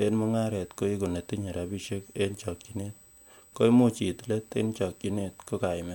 en mung'aret ko igu netinye rabisiek en chokchinet, koimuch iit let en chokchinet ko kaimet.